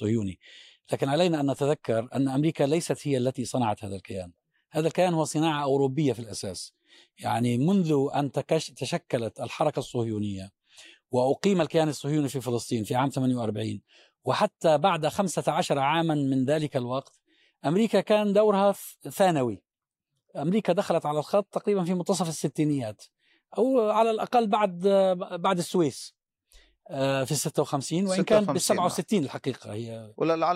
الصهيوني لكن علينا أن نتذكر أن أمريكا ليست هي التي صنعت هذا الكيان هذا الكيان هو صناعة أوروبية في الأساس يعني منذ أن تشكلت الحركة الصهيونية وأقيم الكيان الصهيوني في فلسطين في عام 48 وحتى بعد 15 عاما من ذلك الوقت أمريكا كان دورها ثانوي امريكا دخلت على الخط تقريبا في منتصف الستينيات او على الاقل بعد بعد السويس آه، في ال 56 وان كان بال 67 آه. الحقيقه هي ولعله